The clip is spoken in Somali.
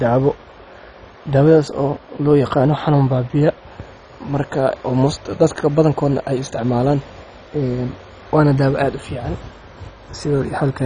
dawa dawadas oo loagano hanun babiiya, dadka badanka ay isticmalan een wana dawaa aad ufican sidha xalkan